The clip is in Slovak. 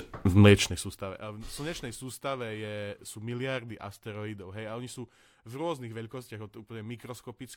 v mliečnej sústave, v slnečnej sústave je, sú miliardy asteroidov, hej, a oni sú v rôznych veľkostiach, od úplne mikroskopických